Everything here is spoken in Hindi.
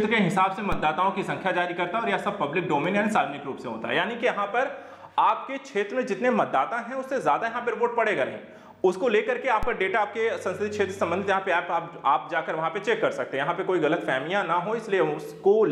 के हिसाब से मतदाताओं की संख्या जारी करता है और यह सब पब्लिक डोमेन यानी सार्वजनिक रूप से होता है यानी कि यहाँ पर आपके क्षेत्र में जितने मतदाता हैं उससे ज्यादा यहाँ पर वोट पड़ेगा नहीं उसको लेकर के आपका डेटा आपके संसदीय क्षेत्र से संबंधित यहाँ पे आप आप, आप जाकर वहाँ पे चेक कर सकते हैं यहाँ पे कोई गलत फहमियाँ ना हो इसलिए उसको